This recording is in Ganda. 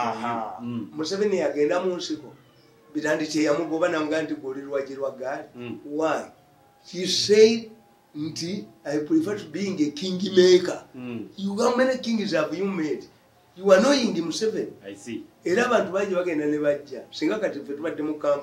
you. Hmm. Museveni agenda mu nsiko. Bitandi kye yamugoba namugamba nti gwe oli lwagi lwa gaali. Hmm. Why? He said nti I prefer to being a king maker. Mm. You how many kings have you made? you are knowing him seven i see era abantu baji bagenda ne bajja singa kati fe tubadde mu company